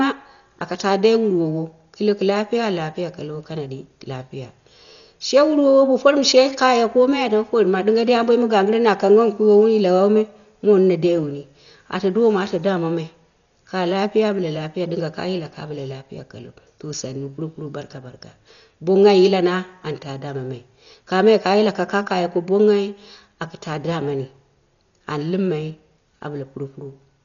aka ta dai wurwowo, kɨ yile kɨ lapiya lapiya kalau kanaɗi, lapiya. She wurwowo bo pornu she kaya komai ata bo parma ɗɨnga gagɨre na kanghawu wowun yila wou me, monne na dai wehi, ata dama atada mamai, ka lapiya abale lapiya ɗinga ka yilaka abale lafiya kalau to sannui puro puro barka barka bonghai yilang an ta da mamai, ka mai ka yila ku kaye ko bonghai akɨ ta da mani an lɨmmai, aɓale puropuro